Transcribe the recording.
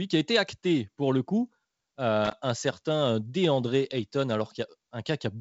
qui a été acté pour le coup. un certain DeAndre Ayton, alors qu'il y a un cas qui a